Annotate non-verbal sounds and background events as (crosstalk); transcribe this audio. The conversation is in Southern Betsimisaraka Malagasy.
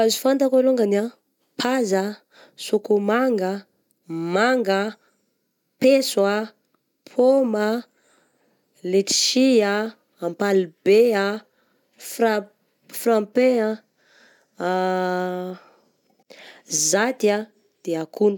fantako alongany ah, paza ah, sôkômanga ah, manga ah, peiso ah, pôma ah, letisy ah, ampalibe ah, frap-frapain ah, (hesitation) zaty ah de akondro.